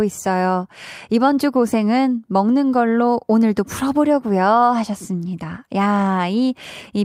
있어요. 이번 주 고생은 먹는 걸로 오늘도 풀어보려고요 하셨습니다. 야, 이, 이